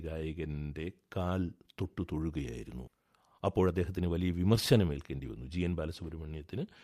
ഗായകൻ്റെ കാൽ തൊട്ടു തൊഴുകയായിരുന്നു അപ്പോൾ അദ്ദേഹത്തിന് വലിയ വിമർശനമേൽക്കേണ്ടി വന്നു ജി എൻ ബാലസുബ്രഹ്മണ്യത്തിന്